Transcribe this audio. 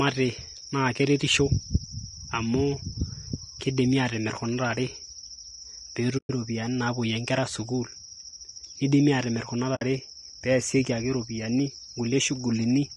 naa keretisho amu kidimi atimir kuna tare pee etumi iropiyiani naapuoiyie nkera sukuul, nidimi aatimir kuna tare ee eesieki ake kuna ropiyiani, kulie shughulini